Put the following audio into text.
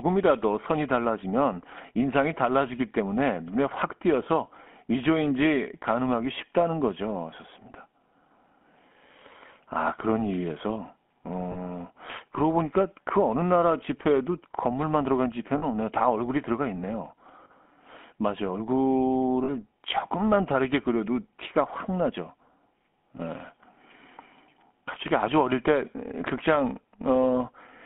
조금이라도 선이 달라지면 인상이 달라지기 때문에 눈에 확 띄어서 위조인지 가늠하기 쉽다는 거죠. 하셨습니다. 아, 그런 이유에서. 어, 그러고 보니까 그 어느 나라 지폐에도 건물만 들어간 지폐는 없네요. 다 얼굴이 들어가 있네요. 맞아요. 얼굴을 조금만 다르게 그려도 티가 확 나죠. 예. 갑자기 아주 어릴 때 극장 어,